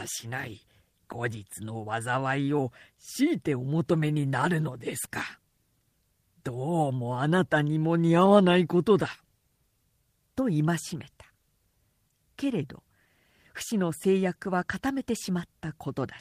い後日の災いを強いてお求めになるのですか。どうもあなたにも似合わないことだ。と戒めた。けれど不死の制約は固めてしまったことだ